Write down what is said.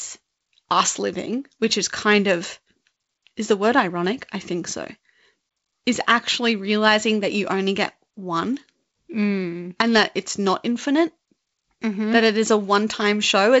us living, which is kind of, is the word ironic? I think so, is actually realizing that you only get one mm. and that it's not infinite. Mm-hmm. That it is a one time show.